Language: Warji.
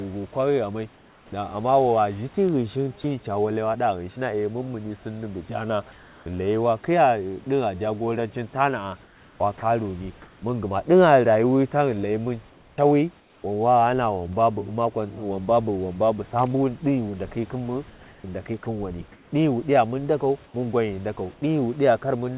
wi-wi keahyi ghammai, amma wa ʒhiyi Ghinshin cini ca walai wuɗi ghinsinaau mun muni Sinni bu jana, ghi Layi wa khiya ɗingha jagoranci tanəa, wa karuni, mun gma ɗingha rayuwi tani, ghi layi mun cawi, wa ghana wanba bu ba umma, Wamba bu, wanba bu Sambuni, ɗin ghi wu ndakhi khin mun, ghi ndaka khin wani ndakau, ɗin ghi wu ɗiva kar mun